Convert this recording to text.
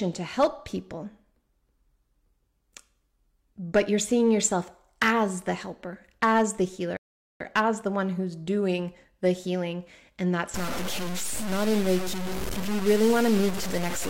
to help people but you're seeing yourself as the helper, as the healer, as the one who's doing the healing. And that's not the case, not in Reiki. If you really want to move to the next